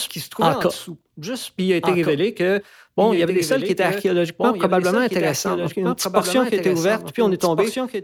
qui se trouvait en dessous, juste en cas. Puis il a été révélé que, bon, il y avait des sols qui étaient archéologiquement probablement intéressants. Donc, une petite portion qui a